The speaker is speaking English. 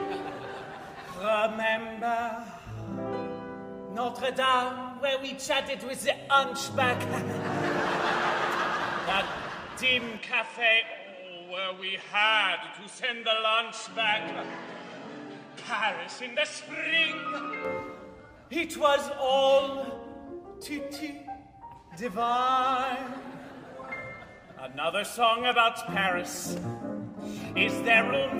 Remember Notre Dame, where we chatted with the hunchback. that dim cafe were we had to send the lunch back. Paris in the spring. It was all titi divine. Another song about Paris. Is there room